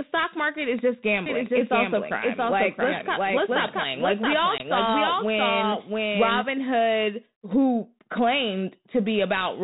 stock market is just gambling, it's also crime. Like, let's yes. co- let's stop playing. Like, we all saw when Robin Hood, who claimed to be about